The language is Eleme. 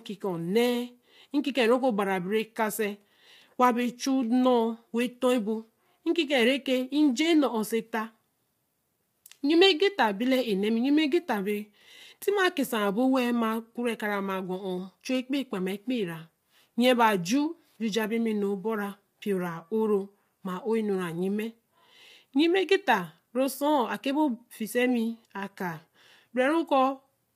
kkiken onne. nkkiken re obari a be re ka se wa be re chu n̄no wen tor bo nkkiken re ke njen e ko so eta lyime e ge ta be la er nami lyime ge ta be. ti ma ke se a bo we-l ma ku re eka ra. ma gwa o ho chu epeii kpe ma epeii ra. yen ba ju. j̄u j̄a bi ma nu or bor a npio ra a ōro ma ō nure lyime lyime ge ta ru soor. a ko ho fi se mī a kāa. gbere ru ko.